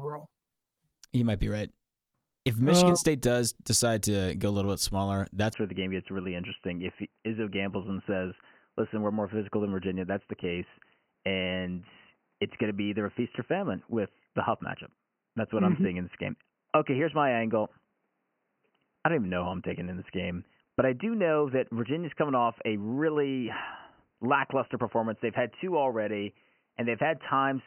roll. You might be right. If Michigan um, State does decide to go a little bit smaller, that's where the game gets really interesting. If Izzo gambles and says, "Listen, we're more physical than Virginia," that's the case, and it's going to be either a feast or famine with the Huff matchup. That's what mm-hmm. I'm seeing in this game. Okay, here's my angle. I don't even know who I'm taking in this game, but I do know that Virginia's coming off a really lackluster performance. They've had two already, and they've had time